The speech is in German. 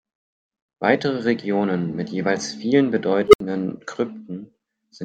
Weitere Regionen mit jeweils vielen bedeutenden Krypten sind